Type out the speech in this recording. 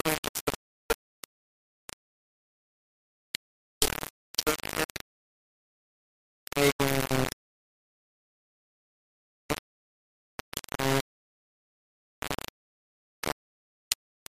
and then gets delivered. Yep. And then I need the bowl. Yep. Right there. And we go an egg in. Sorry, need flour. There's a plate. God, I gotta go so far for this.